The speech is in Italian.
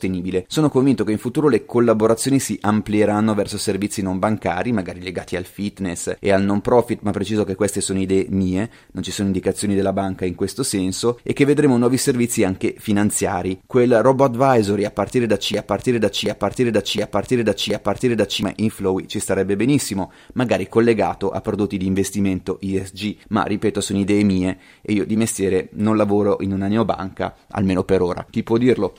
sostenibile. Sono convinto che in futuro le collaborazioni si amplieranno verso servizi non bancari, magari legati al fitness e al non profit, ma preciso che queste sono idee mie, non ci sono indicazioni della banca in questo senso, e che vedremo nuovi servizi anche finanziari. Quel robo advisory a partire da me Inflowy ci starebbe benissimo, magari collegato a prodotti di investimento ESG, ma ripeto sono idee mie e io di mestiere non lavoro in una neobanca, almeno per ora. Chi può dirlo?